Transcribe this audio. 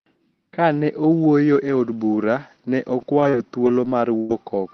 Ka ne owuoyo e Od Bura, ne okwayo thuolo mar wuok oko